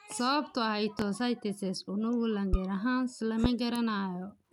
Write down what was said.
Sababta histiocytosis unug Langerhans lama garanayo.